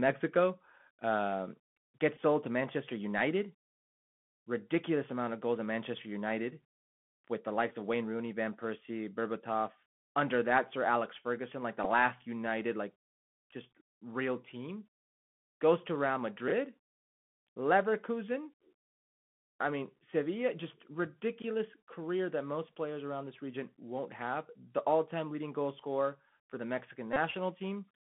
Mexico um, gets sold to Manchester United. Ridiculous amount of goals at Manchester United with the likes of Wayne Rooney, Van Persie, Berbatov, under that Sir Alex Ferguson, like the last United, like just real team, goes to Real Madrid, Leverkusen. I mean, Sevilla, just ridiculous career that most players around this region won't have. The all time leading goal scorer for the Mexican national team